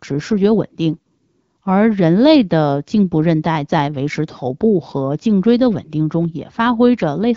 持视觉稳定。而人类的颈部韧带在维持头部和颈椎的稳定中也发挥着类